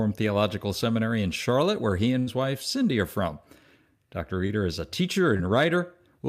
Theological Seminary in Charlotte, where he and his wife Cindy are from. Dr. Reeder is a teacher and writer